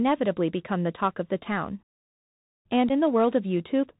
inevitably become the talk of the town. And in the world of YouTube,